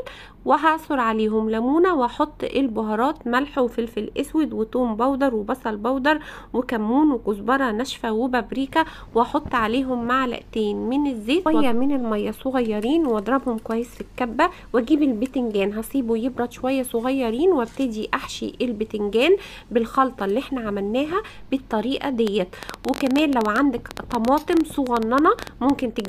وهعصر عليهم ليمونة واحط البهارات ملح وفلفل اسود وتوم بودر وبصل بودر وكمون وكزبرة ناشفة وبابريكا واحط عليهم معلقتين من الزيت وهي من المية صغيرين واضربهم كويس في الكبة واجيب البتنجان هسيبه يبرد شوية صغيرين وابتدي احشي البتنجان بالخلطة اللي احنا عملناها بالطريقة ديت وكمان لو عندك طماطم صغننة ممكن